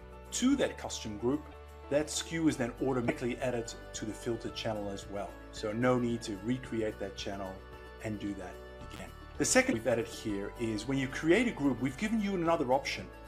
to that custom group, that SKU is then automatically added to the filter channel as well. So no need to recreate that channel and do that again. The second we've added here is when you create a group, we've given you another option.